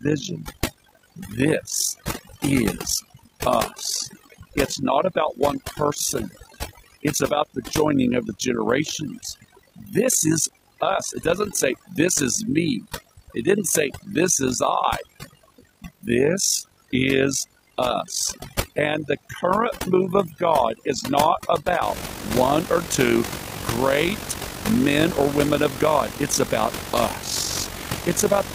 vision. This is us. It's not about one person, it's about the joining of the generations. This is us. It doesn't say, This is me. It didn't say, This is I. This is us. And the current move of God is not about one or two great men or women of God. It's about us. It's about